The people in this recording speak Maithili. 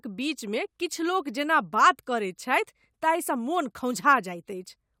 बीचमे किछु लोक जेना बात करैत छथि ताहिसँ मन खौंझा जाइत अछि,